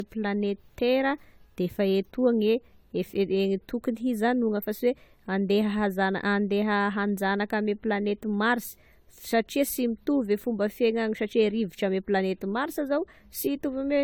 planety tera defa etoa gne ef- ed e tokony hizagnona fa sy hoe andeha hazan- andeha hanjanaka any ame planety marsa satria sy mitovy e fomba fianany satria gne rivotry ame planety marsa zao sy hitovy ame